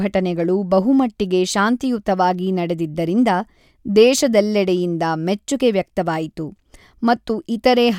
ಪ್ರತಿಭಟನೆಗಳು ಬಹುಮಟ್ಟಿಗೆ ಶಾಂತಿಯುತವಾಗಿ ನಡೆದಿದ್ದರಿಂದ ದೇಶದೆಲ್ಲೆಡೆಯಿಂದ ಮೆಚ್ಚುಗೆ ವ್ಯಕ್ತವಾಯಿತು ಮತ್ತು ಇತರೆ